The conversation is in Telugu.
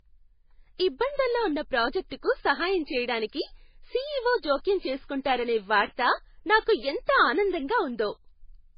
ఇబ్బందుల్లో ఉన్న ప్రాజెక్టుకు సహాయం చేయడానికి, సిఇఒ జోక్యం చేస్కుంటున్నారనే వార్త నాకు ఎంత ఆనందంగా ఉందో!